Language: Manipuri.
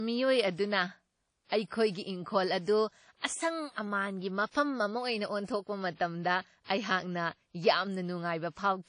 ꯃꯤꯑꯣꯏ ꯑꯗꯨꯅ ꯑꯩꯈꯣꯏꯒꯤ ꯏꯪꯈꯣꯜ ꯑꯗꯨ ꯑꯁꯪ ꯑꯃꯥꯟꯒꯤ ꯃꯐꯝ ꯑꯃ ꯑꯣꯏꯅ ꯑꯣꯟꯊꯣꯛꯄ ꯃꯇꯝꯗ ꯑꯩꯍꯥꯛꯅ ꯌꯥꯝꯅ ꯅꯨꯡꯉꯥꯏꯕ ꯐꯥꯎꯈꯤ